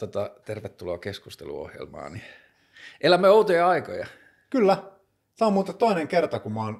tota, tervetuloa keskusteluohjelmaani. Elämme outoja aikoja. Kyllä. Tämä on muuten toinen kerta, kun mä oon